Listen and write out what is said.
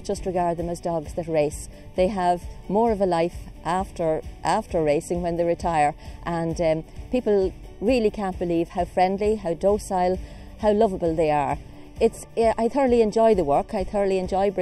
just regard them as dogs that race. They have more of a life after, after racing when they retire and um, people really can't believe how friendly, how docile, how lovable they are. It's, I thoroughly enjoy the work. I thoroughly enjoy